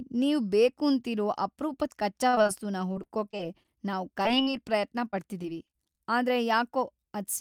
ನೀವ್ ಬೇಕೂಂತಿರೋ ಅಪ್ರೂಪದ್‌ ಕಚ್ಚಾ ವಸ್ತುನ ಹುಡ್ಕೋಕೆ ನಾವ್‌ ಕೈಮೀರ್ ಪ್ರಯತ್ನ ಪಡ್ತಿದೀವಿ, ಆದ್ರೆ ಯಾಕೋ ಅದ್